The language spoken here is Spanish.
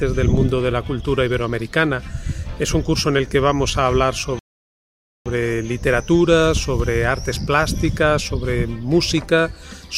del mundo de la cultura iberoamericana. Es un curso en el que vamos a hablar sobre literatura, sobre artes plásticas, sobre música,